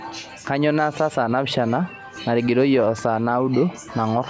kainyoo naasa saa naapishana natigiroyie o saa naudo nang'or